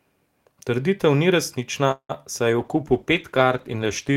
Trditev ni resnična, saj je v kupu pet kart in le štiri